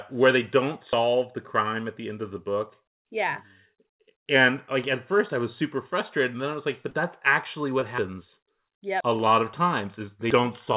where they don't solve the crime at the end of the book. Yeah, and like at first I was super frustrated, and then I was like, but that's actually what happens. Yep. A lot of times is they don't solve